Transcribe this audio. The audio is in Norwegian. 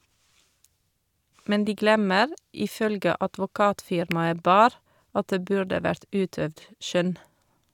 Men de glemmer, ifølge advokatfirmaet BA-HR , at det burde vært utøvd skjønn.